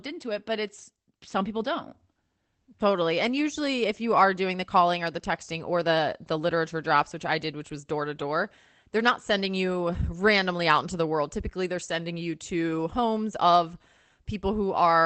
into it but it's some people don't totally and usually if you are doing the calling or the texting or the the literature drops which i did which was door to door they're not sending you randomly out into the world typically they're sending you to homes of people who are